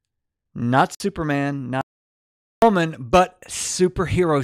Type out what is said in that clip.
not Superman, not Superwoman, but superhero